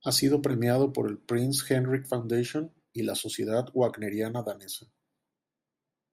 Ha sido premiado por el Prince Henrik Foundation y la Sociedad Wagneriana Danesa.